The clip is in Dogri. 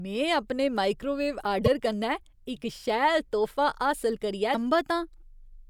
में अपने माइक्रोवेव आर्डर कन्नै इक शैल तोह्फा हासल करियै चंभत आं।